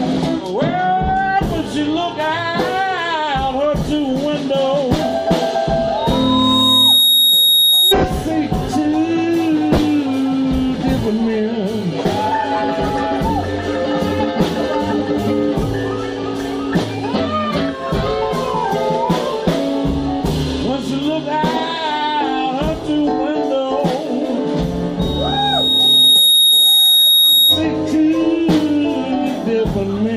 one